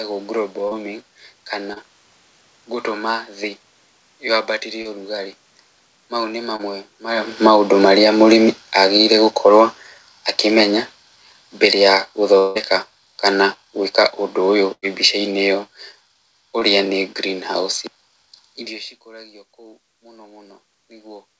global warming kana gũtũma thĩ yambatĩre ũrugarĩ. Mau nĩ mamwe ma maũndũ marĩa mũrĩmi agĩrĩirwo nĩ gũkorwo akĩmenya mbere ya gũthondeka kana gwĩka ũndũ ũyũ wĩ mbicainĩ ĩyo ũrĩa ni ngirini haũci. Irio cikũragio kũu mũno mũno nĩguo